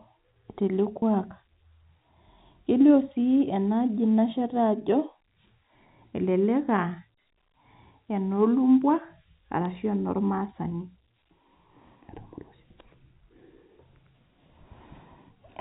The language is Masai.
tele kuak. Kelio si enaaji nasheta ajo, elelek ah, enolumbua, arashu eno maasani.